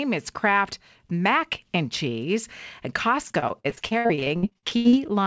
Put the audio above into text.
is its Kraft mac and cheese, and Costco is carrying key lime